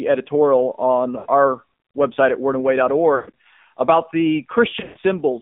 the editorial on our website at wordandway.org about the Christian symbols